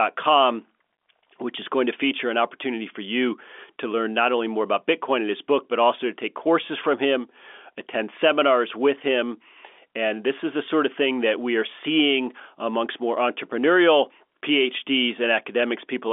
name.com which is going to feature an opportunity for you to learn not only more about Bitcoin in his book, but also to take courses from him, attend seminars with him. And this is the sort of thing that we are seeing amongst more entrepreneurial PhDs and academics, people